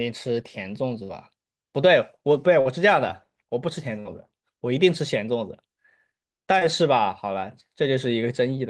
定吃甜粽子吧？不对，我不对，我是这样的，我不吃甜粽子，我一定吃咸粽子。但是吧，好了，这就是一个争议